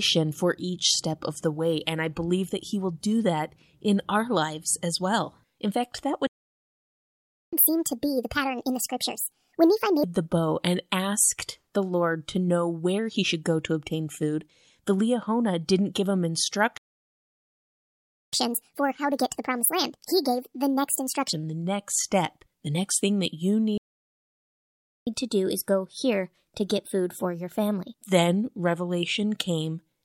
for each step of the way, and I believe that He will do that in our lives as well. In fact, that would seem to be the pattern in the scriptures. When Nephi made the bow and asked the Lord to know where he should go to obtain food, the Liahona didn't give him instructions for how to get to the promised land. He gave the next instruction, the next step. The next thing that you need to do is go here to get food for your family. Then revelation came